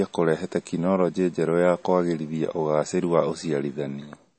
kũrehe tekinoronjĩ njerũ na kũagĩrithia ũgacĩru wa ũciarithania.